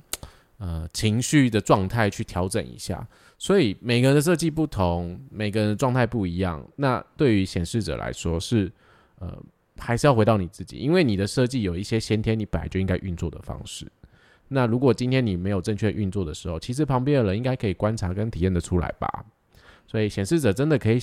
呃，情绪的状态去调整一下，所以每个人的设计不同，每个人的状态不一样。那对于显示者来说，是呃，还是要回到你自己，因为你的设计有一些先天，你本来就应该运作的方式。那如果今天你没有正确运作的时候，其实旁边的人应该可以观察跟体验的出来吧。所以显示者真的可以